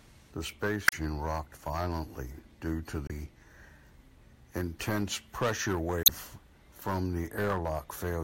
The space station rocked violently due to the intense pressure wave from the airlock failure.